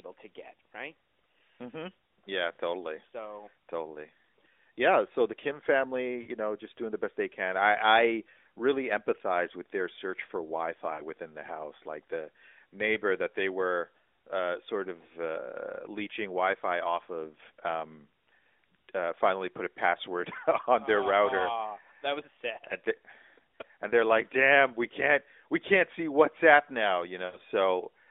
able to get, right? Mm-hmm. Yeah, totally. So totally. Yeah, so the Kim family, you know, just doing the best they can. I, I really empathize with their search for Wi-Fi within the house, like the neighbor that they were uh, sort of uh, leeching Wi-Fi off of. Um, uh, finally, put a password on their router. That was sad. And, they, and they're like, "Damn, we can't, we can't see WhatsApp now," you know. So,